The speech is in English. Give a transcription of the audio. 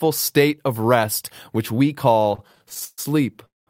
state of rest which we call sleep?